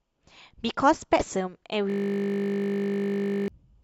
because pets awesome and we